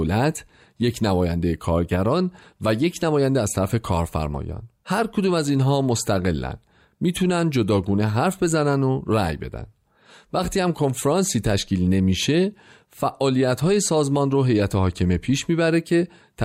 دولت، یک نماینده کارگران و یک نماینده از طرف کارفرمایان. هر کدوم از اینها مستقلن. میتونن جداگونه حرف بزنن و رأی بدن. وقتی هم کنفرانسی تشکیل نمیشه فعالیت های سازمان رو هیئت حاکمه پیش میبره که